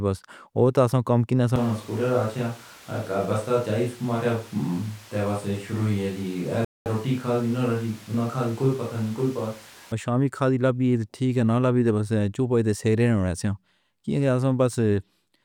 بس اوہ تھوڑا کم دا سنن والا اچھا سی، قائم استعمال سی۔ بس شروع وچ جی ایم ٹی دا نئیں سی، نہ کِسے نوں پتہ، کوئی شامی کھا دیا وی ٹھیک اے۔ لابی نئیں سی، بس چوپڑ سی، سیٹ رہے سیاں دے پاس